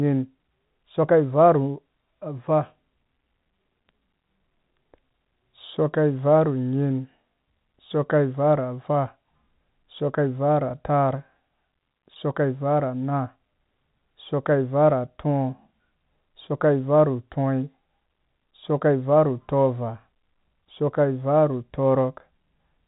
nyin, isɔkka ivaa ra vaa, isɔkka ivaa ru nyin, isɔkka ivaa ra vaa isɔkka ivaa ra tarr, sɔkka ivaa ra naa, isɔkka ivaa ra tɔɔ, isɔkka ivaa ru tɔi, isɔkka ivaa ru tɔvaa, isɔkka ivaa ru turɔk,